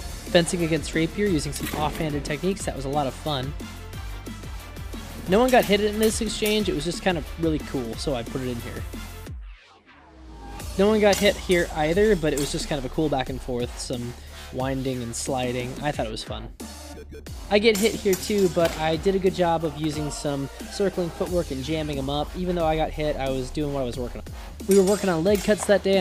Fencing against Rapier using some offhanded techniques, that was a lot of fun. No one got hit in this exchange, it was just kind of really cool, so I put it in here. No one got hit here either, but it was just kind of a cool back and forth, some winding and sliding. I thought it was fun. I get hit here too, but I did a good job of using some circling footwork and jamming him up. Even though I got hit, I was doing what I was working on. We were working on leg cuts that day